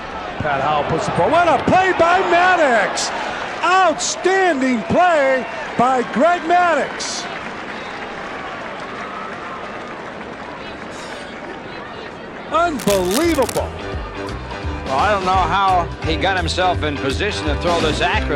Pat Howell puts the ball. What a play by Maddux! Outstanding play by Greg Maddux. Unbelievable. Well, I don't know how he got himself in position to throw this accurately,